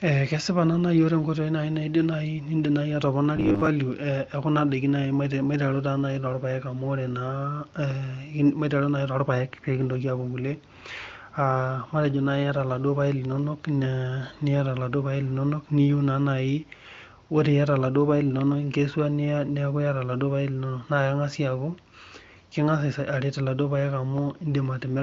Ee kesipa nai ore nkoitoi nidim atoponayie value maiteru nai torpaek pekintoki apuo nkulie matejo iata laduo paek linonok ore piata neaku matejo inkesua neakubiata laduo paek linonok na ekingasa aret amu indim atimira